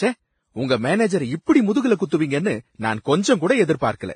ச்சே! உங்க மேனேஜர இப்படி முதுகுல குத்துவீங்கன்னு நான் கொஞ்சம் கூட எதிர்பார்க்கல